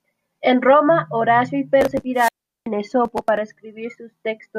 En Roma, Horacio y Fedro se inspiraron en Esopo para escribir sus textos